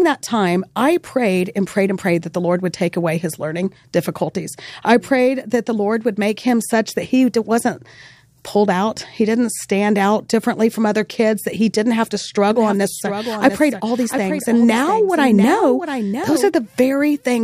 that time, I prayed and prayed and prayed that the Lord would take away his learning difficulties. I prayed that the Lord would make him such that he wasn't pulled out. He didn't stand out differently from other kids, that he didn't have to struggle unnecessarily. I prayed all these things. And now what I know those are the very things